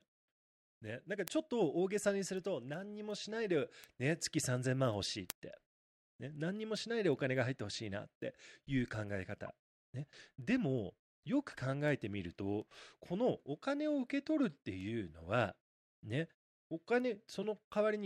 ね、なんかちょっと大げさにすると何にもしないで、ね、月3000万欲しいって、ね、何にもしないでお金が入ってほしいなっていう考え方、ね、でもよく考えてみるとこのお金を受け取るっていうのはねお金その代わりに